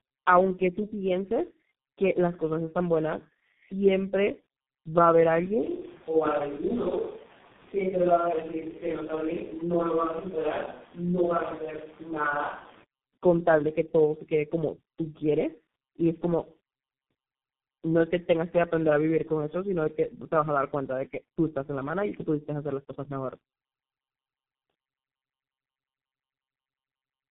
aunque tú pienses que las cosas están buenas, siempre va a haber alguien o algunos que te van a decir que no está bien, no lo van a superar, no van a hacer nada con tal de que todo se quede como tú quieres. Y es como, no es que tengas que aprender a vivir con eso, sino que te vas a dar cuenta de que tú estás en la mano y que pudiste hacer las cosas mejor.